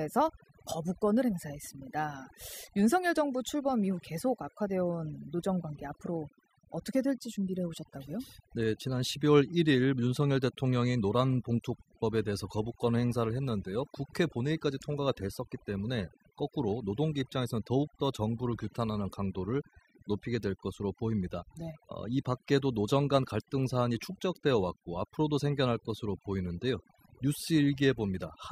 대해서 거부권을 행사했습니다. 윤석열 정부 출범 이후 계속 악화되어 온 노정 관계 앞으로 어떻게 될지 준비를 해 오셨다고요? 네, 지난 12월 1일 윤석열 대통령이 노란 봉투 법에 대해서 거부권 행사를 했는데요. 국회 본회의까지 통과가 됐었기 때문에 거꾸로 노동계 입장에서는 더욱더 정부를 규탄하는 강도를 높이게 될 것으로 보입니다. 네. 어, 이 밖에도 노정 간 갈등 사안이 축적되어 왔고 앞으로도 생겨날 것으로 보이는데요. 뉴스 일기에 봅니다.